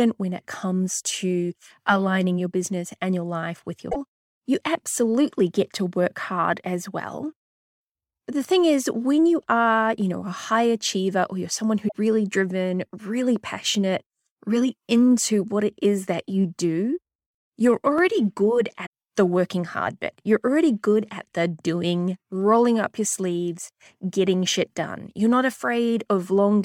when it comes to aligning your business and your life with your You absolutely get to work hard as well. But the thing is, when you are, you know, a high achiever or you're someone who's really driven, really passionate, really into what it is that you do, you're already good at the working hard bit. You're already good at the doing, rolling up your sleeves, getting shit done. You're not afraid of long